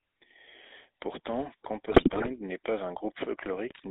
Pourtant, Compost Binde n'est pas un groupe folklorique ni